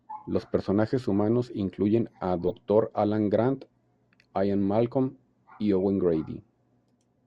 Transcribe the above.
Los personajes humanos incluyen a Dr. Alan Grant, Ian Malcolm, y Owen Grady.